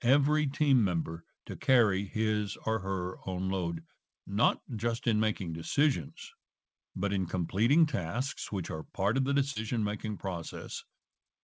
every team member to carry his or her own load, not just in making decisions, but in completing tasks which are part of the decision making process